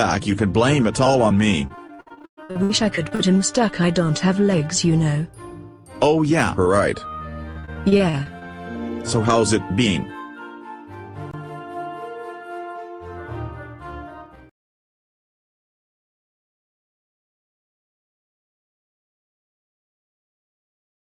back you can blame it all on me. I wish I could but I'm stuck I don't have legs you know. Oh yeah right. Yeah. So how's it been?